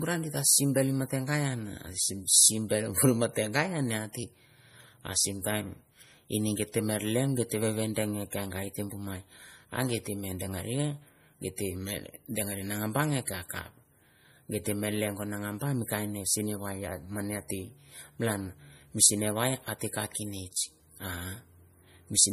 burang giterah simbel mataiganhan, simbel ha. ha, mataigai hani hate. Ah simtime mang giteh beh leu gateh vehveh dang gai tah mai, ha geteh beh danereh. Giteh beh dangereh manahbah kaph, giteh meh lengoh nangabah ah sinnah woh nan yag teh malan. Mi sana woh hate kaphanist, mi sinah